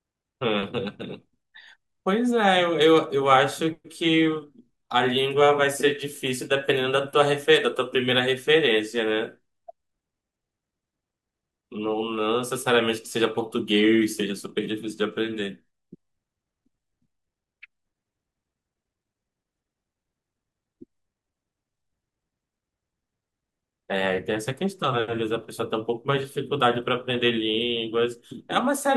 Pois é, eu, eu, eu acho que a língua vai ser difícil dependendo da tua, refer, da tua primeira referência, né? Não, não necessariamente que seja português, seja super difícil de aprender. É, tem essa questão, né? Às vezes a pessoa tem um pouco mais de dificuldade para aprender línguas. É uma série